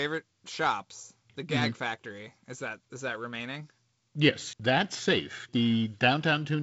favorite shops the Gag mm-hmm. Factory? Is that is that remaining? Yes, that's safe. The downtown